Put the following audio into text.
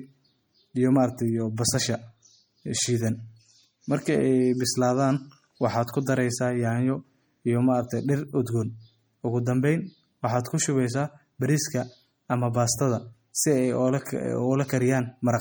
iyo marki basasha shidan marka ay bisladan waxad ku daraysah yanyo iyo markta dir udgon ogu dambayn waxad ku shubaysah bariska ama bastada sii ay ola garibiyan maraqa.